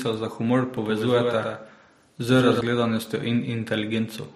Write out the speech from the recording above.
za humor povezujeta z razgledanostjo in inteligenco?